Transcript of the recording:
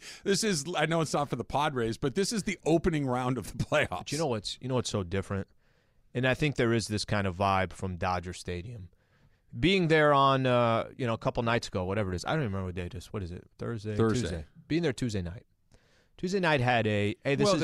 this is. I know it's not for the Padres, but this is the opening round of the playoffs. you know what's you know what's so different, and I think there is this kind of vibe from Dodger Stadium, being there on uh, you know a couple nights ago, whatever it is. I don't even remember what day it is. What is it? Thursday. Thursday. Tuesday. Being there Tuesday night, Tuesday night had a hey. This well, is